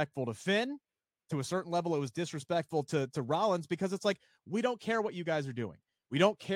to Finn. To a certain level, it was disrespectful to to Rollins because it's like we don't care what you guys are doing. We don't care